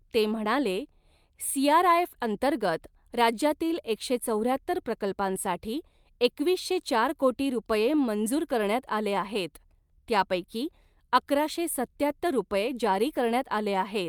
ते म्हणाले, सीआरआयएफअंतर्गत राज्यातील एकशे चौऱ्याहत्तर प्रकल्पांसाठी एकवीसशे चार कोटी रुपये मंजूर करण्यात आले आहेत, त्यापैकी अकराशे सत्त्याहत्तर रुपये जारी करण्यात आले आहेत.